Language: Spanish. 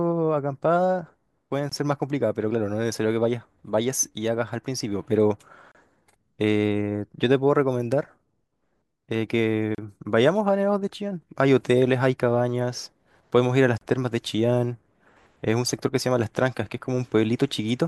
acampada, pueden ser más complicadas, pero claro, no es necesario que vayas, vayas y hagas al principio. Pero eh, yo te puedo recomendar eh, que vayamos a Nevados de Chillán. Hay hoteles, hay cabañas, podemos ir a las termas de Chillán. Es un sector que se llama Las Trancas, que es como un pueblito chiquito,